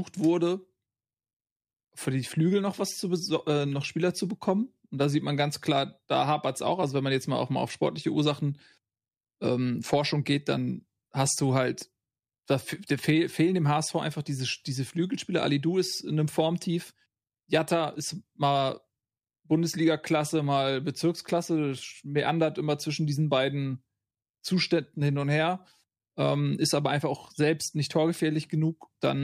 wurde, für die Flügel noch was zu äh, noch Spieler zu bekommen. Und da sieht man ganz klar, da hapert es auch. Also wenn man jetzt mal auch mal auf sportliche Ursachen ähm, Forschung geht, dann hast du halt, da fe fehlen dem HSV einfach diese, diese Flügelspieler. Alidu ist in einem Formtief. Jatta ist mal Bundesliga-Klasse, mal Bezirksklasse, meandert immer zwischen diesen beiden Zuständen hin und her, ähm, ist aber einfach auch selbst nicht torgefährlich genug.